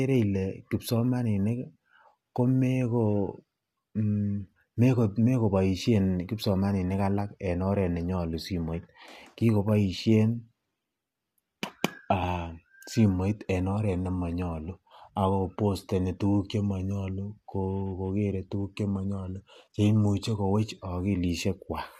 ilee kipsomaninik ko nekiboishen kipsomaninik alak en oreet nenyolu simoit kikoboishen simoit en oret nemonyolu ak kobosteni tukuk chemonyolu, kokere tukuk chemonyolu cheimuche kowech okilishekwak.